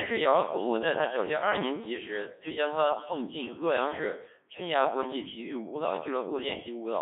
世瑶的父母在她小学二年级时就将她送进洛阳市春芽国际体育舞蹈俱乐部练习舞